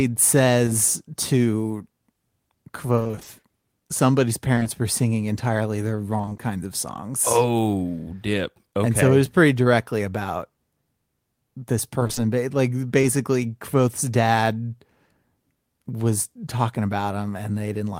says to Kvothe, somebody's parents were singing entirely the wrong kinds of songs. Oh, dip. Okay. And so it was pretty directly about this person, but like basically Kvothe's dad was talking about him and they didn't